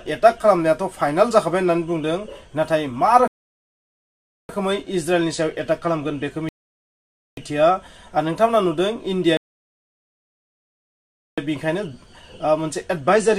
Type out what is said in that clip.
attack खालामनायाथ' final जाखाबाय होननानै बुंदों नाथाय मा रोखोमै इजराइलनि सायाव एटाक खालामगोन बेखौ मिथिया आरो नोंथांमोना नुदों इन्डिया बेनिखायनो मोनसे एडभाइजारि